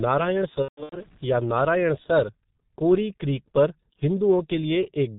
नारायण सरोवर या नारायणसर कोरी क्रीक पर हिंदुओं के लिए एक